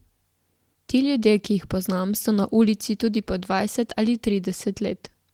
Ti ljudje, ki jih poznam, so na ulici tudi po dvajset ali trideset let.